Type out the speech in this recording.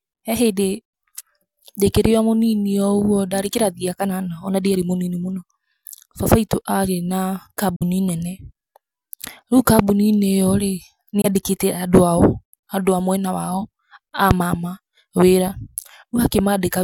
He hĩndĩ, ndĩkĩrĩ o mũnini o ũguo, ndarĩ kĩrathi gĩa kanana ona ndĩarĩ mũnini mũno, baba witũ arĩ na kambuni nene, rĩu kambuninĩ ĩyo rĩ, nĩ andĩkĩte andũ ao, andũ a mwena wao, a mama wĩra, rĩu akĩmandĩka